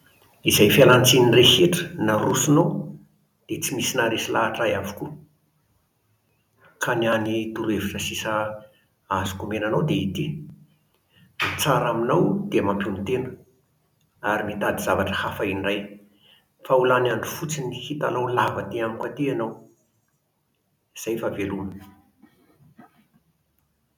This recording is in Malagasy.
izay fialantsiny rehetra nar-rosonao dia tsy nisy naharesy lahatra ahy avokoa. Ka ny hany torohevitra sisa azoko omena anao dia ity: ny tsara aminao dia mampionon-tena, ary mitady zavatra hafa indray. Fa ho lany andro fotsiny hitalaho lava aty amiko aty ianao. Izay fa veloma.